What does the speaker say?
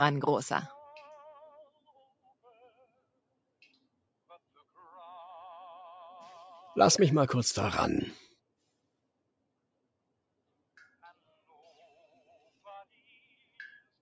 dran, Großer. Lass mich mal kurz daran.